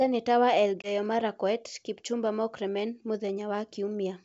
Seneta wa Elgeyo-Marakwet, Kipchumba Murkomen, mũthenya wa Kiumia,